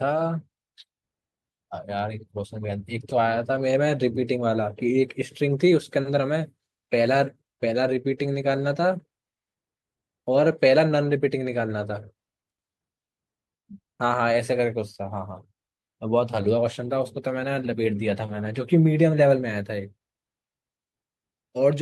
था आ, यार एक क्वेश्चन भी आया था। एक तो आया था मेरे में रिपीटिंग वाला कि एक स्ट्रिंग थी उसके अंदर हमें पहला पहला रिपीटिंग निकालना था और पहला नॉन रिपीटिंग निकालना था हाँ हाँ ऐसे करके कुछ था हाँ हाँ बहुत हलवा क्वेश्चन था उसको तो मैंने लपेट दिया था मैंने जो कि मीडियम लेवल में आया था और जो